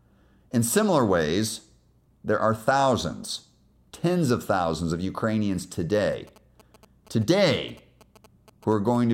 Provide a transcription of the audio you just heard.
In similar ways, there are thousands, tens of thousands of Ukrainians today, today, who are going to